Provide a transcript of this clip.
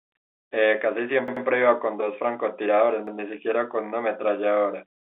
Eh, casi siempre iba con dos francotiradores, ni siquiera con una ametralladora.